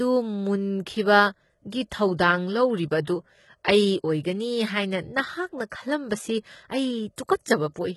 ꯑꯗꯨ ꯃꯨꯟꯈꯤꯕꯒꯤ ꯊꯧꯗꯥꯡ ꯂꯧꯔꯤꯕ ꯑꯗꯨ ꯑꯩ ꯑꯣꯏꯒꯅꯤ ꯍꯥꯏꯅ ꯅꯍꯥꯛꯅ ꯈꯟꯂꯝꯕ ꯁꯤ ꯑꯩ ꯇꯨꯀꯠꯆꯕ ꯄꯣꯛꯏ꯫